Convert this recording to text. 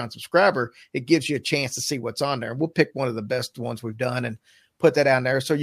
subscriber, it gives you a chance to see what's on there. We'll pick one of the best ones we've done and put that down there. So you